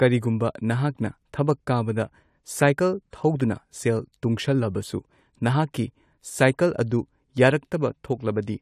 ꯀꯔꯤꯒꯨꯝꯕ ꯅꯍꯥꯛꯅ ꯊꯕꯛ ꯀꯥꯕꯗ ꯁꯥꯏꯀꯜ ꯊꯧꯗꯨꯅ ꯁꯦꯜ ꯇꯨꯡꯁꯜꯂꯕꯁꯨ ꯅꯍꯥꯛꯀꯤ ꯁꯥꯏꯀꯜ ꯑꯗꯨ ꯌꯥꯔꯛꯇꯕ ꯊꯣꯛꯂꯕꯗꯤ